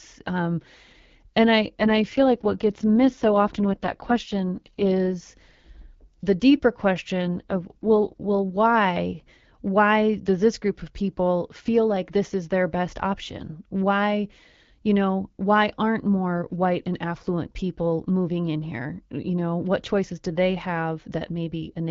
um, and I and I feel like what gets missed so often with that question is the deeper question of well, well, why? why does this group of people feel like this is their best option? Why you know, why aren't more white and affluent people moving in here? You know, what choices do they have that maybe a